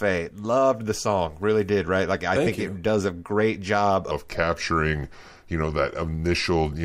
Cafe. Loved the song. Really did, right? Like I Thank think you. it does a great job of capturing, you know, that initial, you